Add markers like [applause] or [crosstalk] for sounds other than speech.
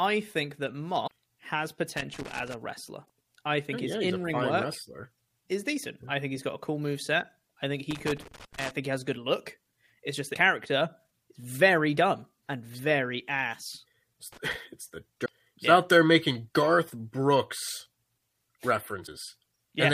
I think that Moss has potential as a wrestler. I think yeah, oh, his yeah, in ring work wrestler. is decent. I think he's got a cool move set. I think he could. I think he has a good look. It's just character is very dumb and very ass. It's [laughs] the yeah. out there making Garth Brooks references. Yeah. And